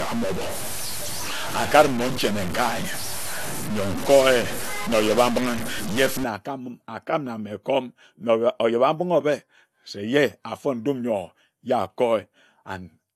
kakem ohboakarem monche nenkae nyor nko-eh nyor akam-me na oyebe-ambinghe yeh fen-ne akam na mme ekor-em. Oyeba-mbinghe obhe se yeh afon ne-ndum yor yeh ako-eh. And